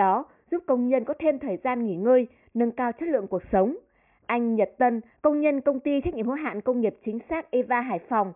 đó, giúp công nhân có thêm thời gian nghỉ ngơi, nâng cao chất lượng cuộc sống. Anh Nhật Tân, công nhân công ty trách nhiệm hữu hạn công nghiệp chính xác Eva Hải Phòng